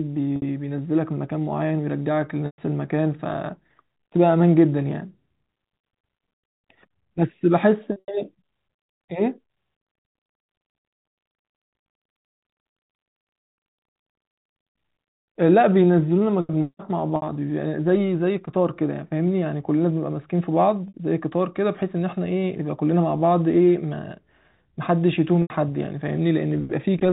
بي- بينزلك من مكان معين ويرجعك لنفس المكان فتبقى امان جدا يعني بس بحس ان هي ايه آه، لا بينزلونا مجموعات مع بعض يعني زي زي قطار كده يعني فاهمني يعني كلنا بنبقى ماسكين في بعض زي قطار كده بحيث ان احنا ايه يبقى كلنا مع بعض ايه ما محدش يتوه من حد يعني فاهمني لان بيبقى في كذا